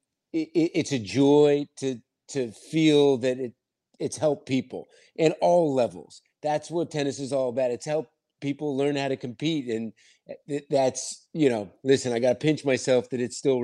it, it's a joy to to feel that it it's helped people in all levels. That's what tennis is all about. It's helped people learn how to compete, and that's you know, listen, I got to pinch myself that it's still